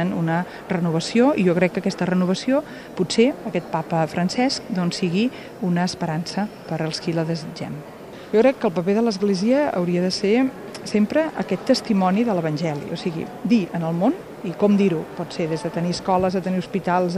una renovació i jo crec que aquesta renovació, potser aquest papa Francesc, doncs sigui una esperança per als qui la desitgem. Jo crec que el paper de l'Església hauria de ser sempre aquest testimoni de l'Evangeli, o sigui, dir en el món, i com dir-ho, pot ser des de tenir escoles a tenir hospitals,